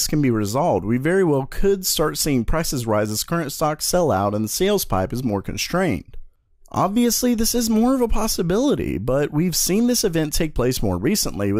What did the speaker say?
can be resolved, we very well could start seeing prices rise as current stocks sell out and the sales pipe is more constrained. Obviously, this is more of a possibility, but we've seen this event take place more recently with